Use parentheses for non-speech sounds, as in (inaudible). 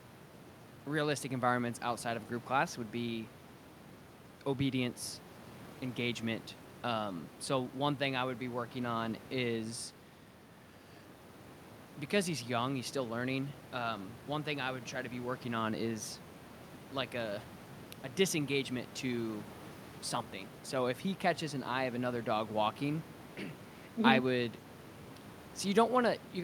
realistic environments outside of group class, would be obedience, engagement. Um, so one thing I would be working on is because he's young, he's still learning. Um, one thing I would try to be working on is like a a disengagement to something. So if he catches an eye of another dog walking, (clears throat) mm-hmm. I would. So you don't want to. You